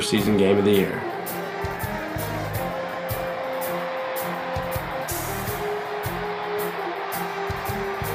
season game of the year.